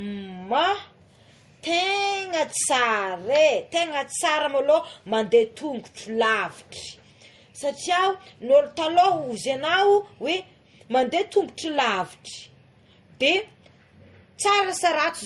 Moa tegna tsara é tegna tsara maloha mandé tongotro lavitry satria ny olo taloha ozy egnao oe mande tongotro lavitra de tsara sa ratsy